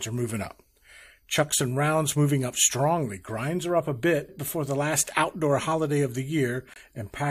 are moving up. Chucks and rounds moving up strongly. Grinds are up a bit before the last outdoor holiday of the year, and